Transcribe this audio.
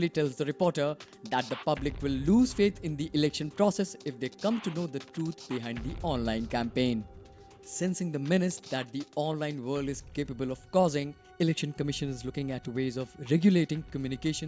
tells the reporter that the public will lose faith in the election process if they come to know the truth behind the online campaign. Sensing the menace that the online world is capable of causing, Election Commission is looking at ways of regulating communication